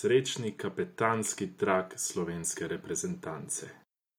nesrečni kapetanski trak slovenske reprezentance.